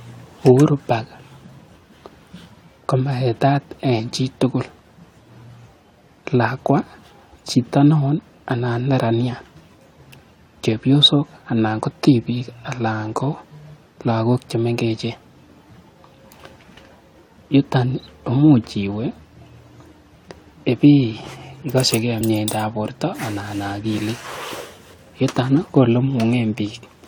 Uhuru park komaetat eng chitugul lakwa chito neo anan neranyat chepyosok ana ko tipiik alan ko lakok chemengechen yuton muuch iwe ipikoshikei mieindap borto ana akilit yuton ko ole imungen piik